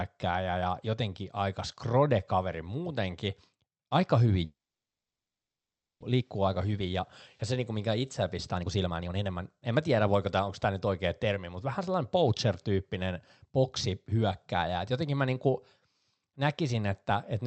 keskushyökkääjä ja jotenkin aika skrode kaveri muutenkin, aika hyvin liikkuu aika hyvin ja, ja se, niin kuin minkä itse pistää niin kuin silmään, niin on enemmän, en mä tiedä voiko tämä, onko tämä nyt oikea termi, mutta vähän sellainen poacher-tyyppinen boksihyökkääjä. Et jotenkin mä niin kuin näkisin, että, että